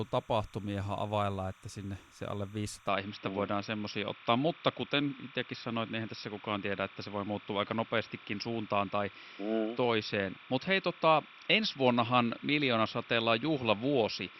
urheilutapahtumia availla, että sinne se alle 500 ihmistä mm. voidaan semmoisia ottaa. Mutta kuten itsekin sanoit, niin eihän tässä kukaan tiedä, että se voi muuttua aika nopeastikin suuntaan tai mm. toiseen. Mutta hei, tota, ensi vuonnahan miljoonasateella on juhlavuosi